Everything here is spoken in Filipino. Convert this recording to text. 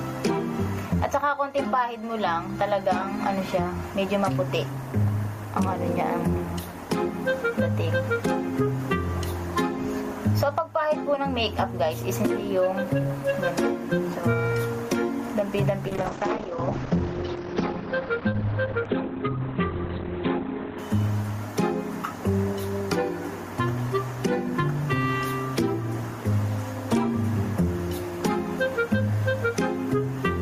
At saka konting pahid mo lang, talagang ano siya, medyo maputi ang ano niya ang dating so pagpahit po ng makeup guys is hindi yung ganun so dampi-dampi lang tayo